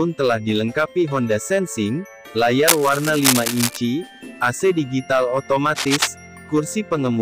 pun telah dilengkapi Honda Sensing, layar warna 5 inci, AC digital otomatis, kursi pengemudi